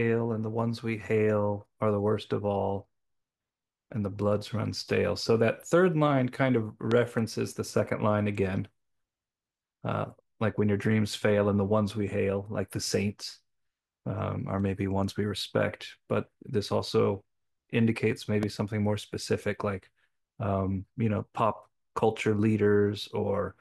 fail and the ones we hail are the worst of all and the bloods run stale. So that third line kind of references the second line again. Uh, like when your dreams fail and the ones we hail, like the saints. um, are maybe ones we respect, but this also indicates maybe something more specific, like um, you know, pop culture leaders or